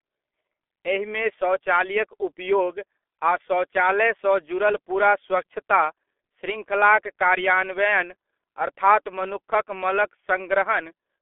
एहिमे शौचालयक उपयोग आ शौचालयसँ जुड़ल पूरा स्वच्छता श्रृङ्खलाक कार्यान्वयन, अर्थात मनुखक मलक संग्रहण,